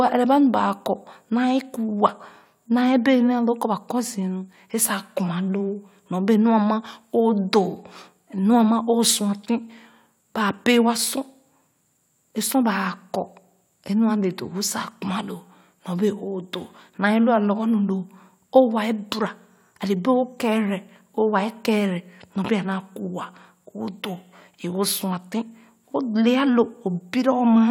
ɛrɛ ba nu ba kɔ naa ee kuu wa naa bee nee a lo kɔ ba kɔ zii nu ee sa a kuma loo nyɔbee nu ama o doo nu ama o sua tèn ba pèè ee sor baa kɔ ee nu a le doo-wo sa kuma loo nyɔbee o doo naa ee lu a lorgor loo o waa bura a le bee o kɛɛrɛ o waa kɛɛrɛ nyɔ bee a naa kuu o wo doo ee o sua tèn o le a lo o bira o maa